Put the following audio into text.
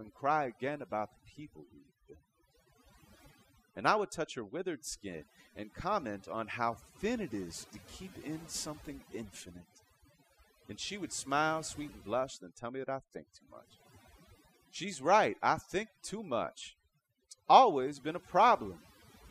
and cry again about the people we had been. And I would touch her withered skin and comment on how thin it is to keep in something infinite. And she would smile, sweet and blush, then tell me that I think too much. She's right, I think too much. It's always been a problem.